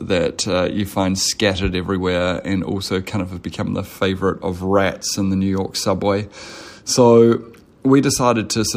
that uh, you find scattered everywhere and also kind of have become the favorite of rats in the New York subway. So we decided to sort